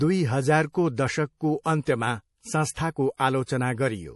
दुई हजारको दशकको अन्त्यमा संस्थाको आलोचना गरियो।